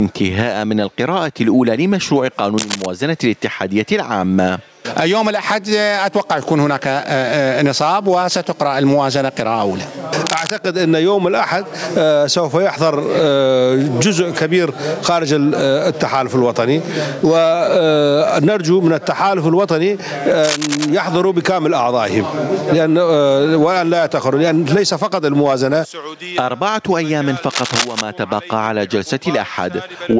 والانتهاء من القراءة الأولى لمشروع قانون الموازنة الاتحادية العامة يوم الأحد أتوقع يكون هناك آه، آه، نصاب وستقرأ الموازنة قراءة أولى أعتقد أن يوم الأحد آه، سوف يحضر آه، جزء كبير خارج آه، التحالف الوطني ونرجو من التحالف الوطني أن يحضروا بكامل أعضائهم لأن وأن لا يتأخروا لأن ليس فقط الموازنة أربعة أيام فقط هو ما تبقى على جلسة الأحد